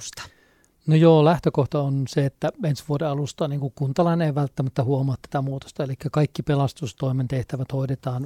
No joo, lähtökohta on se, että ensi vuoden alusta niin kuin kuntalainen ei välttämättä huomaa tätä muutosta, eli kaikki pelastustoimen tehtävät hoidetaan